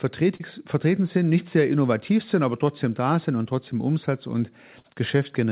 vertreten sind, nicht sehr innovativ sind, aber trotzdem da sind und trotzdem Umsatz und Geschäft